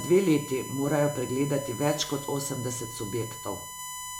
dve leti morajo pregledati več kot osemdeset subjektov.